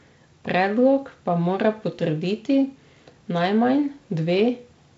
Predlog pa mora potrditi najmanj dve